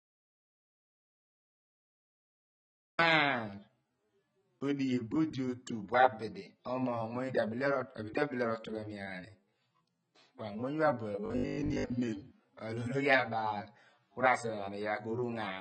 maar odighi bo de otu buo abidi omoogh nmuny di abidi obile rotaghem ani ku anmuny pho abuen pho iini amem olo ologhi abaal ku ra sighe ghan yaar ko oru ungo ani